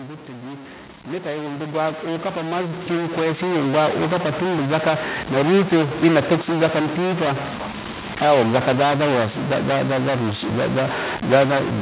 buftə dii- netta ii womdə gwam okapah maz kin was sə wom gwam ekapah, tunda zaka na ruistə, tunda maz kin was sə wom gwag okapah, ina təksəle zəkan pipah, sə a og zəka jə jə wes, jə jə ruus